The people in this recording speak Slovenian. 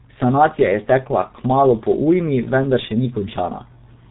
Sanacija je stekla kmalu po ujmi, vendar še ni končana.